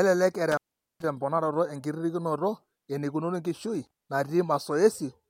Kelelek temponaroto enkiririkinoto eneikununo enkishui natii masoesi